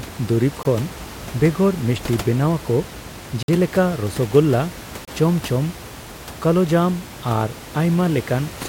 ᱫᱩᱨᱤᱵ ᱠᱷᱚᱱ ᱵᱮᱜᱟᱨ ᱢᱤᱥᱴᱤ ᱵᱮᱱᱟᱣ ᱟᱠᱚ, ᱡᱮᱞᱮᱠᱟ ᱨᱚᱥᱚᱜᱳᱞᱞᱟ, ᱪᱚᱢᱚ ᱪᱚᱢᱚ, ᱠᱟᱞᱳᱡᱟᱢ ᱟᱨ ᱟᱭᱢᱟ ᱞᱮᱠᱟᱱ